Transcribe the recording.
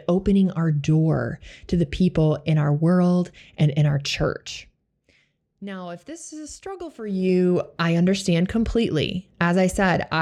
opening our door to the people in our world and in our church. Now, if this is a struggle for you, I understand completely. As I said,